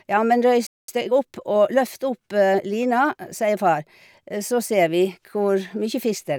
Ja, men reis deg opp og løft opp lina, sier far, Så ser vi hvor mye fisk der